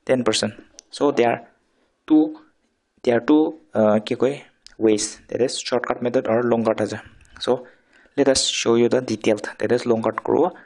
ten percent so they are two they are two के कोही ways that is shortcut method or long cut आज so let us so you the details that is long cut कुरो